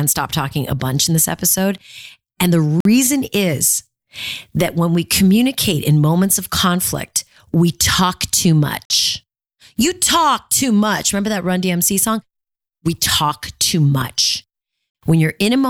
and stop talking a bunch in this episode. And the reason is that when we communicate in moments of conflict, we talk too much. You talk too much. Remember that Run DMC song? We talk too much. When you're in a